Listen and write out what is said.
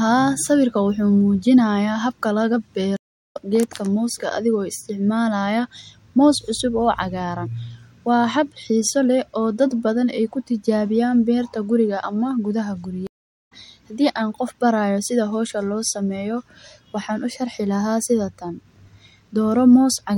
Haa sawirka wuxuu muujinayaa habka laga beerto geedka mooska adigoo isticmaalaya moos cusub oo cagaaran. Waa hab xiiso leh oo dad badan ay ku tijaabiyaan beerta guriga ama gudaha guriyaha. Hadii aan qof barayo sida hoosha loo sameeyo, waxaan u sharxi lahaa sidatan: dooro moos